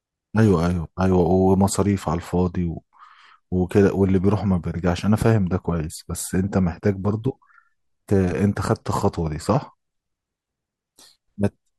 ايوه ايوه ايوه ومصاريف على الفاضي وكده واللي بيروح ما بيرجعش انا فاهم ده كويس بس انت محتاج برضو ت... انت خدت الخطوة دي صح ما ت-